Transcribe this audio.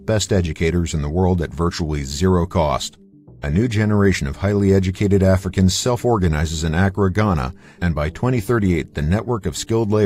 best educators in the world at virtually zero cost a new generation of highly educated Africans self organizes in Accra, Ghana, and by 2038, the network of skilled